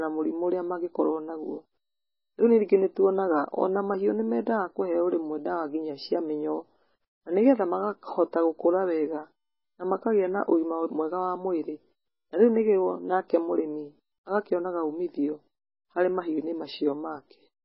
na mũrimũ ũrĩa mangĩkorwo naguo. Rĩu ningĩ nĩ tuonaga ona mahiũ nĩ mendaga kũheo o rĩmwe nginya ndawa cia mĩnyoo nĩgetha makahota gũkũra wega na makagĩa na ũgima mwega wa mwĩrĩ na rĩu nĩguo, nake mũrĩmi agakĩona umithio harĩ mahiũ-inĩ macio make.